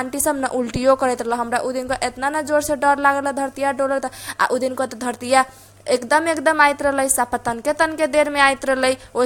आन्टी सब न उलटी करैत रहल हमरा उ दिनका बा येतना न जोर से डर लगेल रहल धरती या डोलल त आ उ दिनका बा धरती या एकदम एकदम आइत रहलै सफा तन के तन के देरमे आइत रहलै